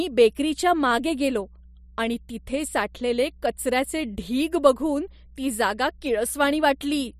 बेकरीच्या मागे गेलो आणि तिथे साठलेले कचऱ्याचे ढीग बघून ती जागा किळसवाणी वाटली.